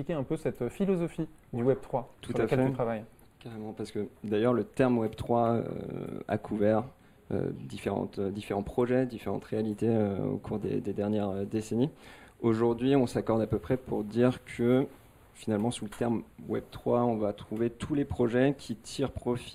un peu cette euh, philosophie du Web 3 Tout à fait. tu travailles Carrément, parce que d'ailleurs le terme Web 3 a couvert différentes, différents projets, différentes réalités au cours des dernières décennies. Aujourd'hui, on s'accorde à peu près pour dire que finalement, sous le terme Web3, on va trouver tous les projets qui tirent profit